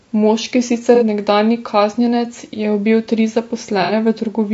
Moški, sicer nekdanji kaznjenec, je ubil tri zaposlene v trgovini